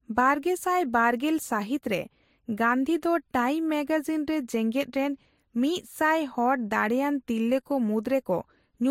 ᱵᱟᱨᱜᱮᱥᱟᱭ ᱵᱟᱨᱜᱮᱞ ᱥᱟᱦᱤᱛ ᱨᱮ, ᱜᱟᱱᱫᱷᱤ ᱫᱚ ᱴᱟᱭᱤᱢ ᱢᱮᱜᱟᱡᱤᱱ ᱨᱮ ᱡᱮᱜᱮᱫ ᱨᱮᱱ ᱢᱤᱛ ᱥᱟᱭ ᱦᱚᱲ ᱫᱟᱲᱮᱭᱟᱱ ᱛᱤᱨᱞᱟᱹ ᱠᱚ ᱢᱩᱫᱽᱨᱮᱠᱚ